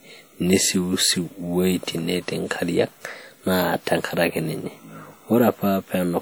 nisiusiu wueitin netii inkariak naa tenkareki ninye ore apa peenukari